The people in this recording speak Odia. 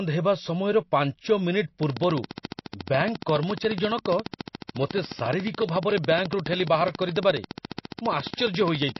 ହେବା ସମୟର ୫ ମିନିଟ୍ ପୂର୍ବରୁ ବ୍ୟାଙ୍କ କର୍ମଚାରୀ ଜଣକ ମୋତେ ଶାରୀରିକ ଭାବରେ ବ୍ୟାଙ୍କରୁ ଠେଲି ବାହାର କରିଦେବାରେ ମୁଁ ଆଶ୍ଚର୍ଯ୍ୟ ହୋଇଯାଇଥିଲି।